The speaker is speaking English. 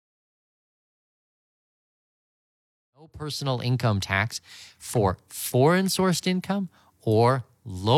the country has no taxation, no personal income tax for foreign sourced income or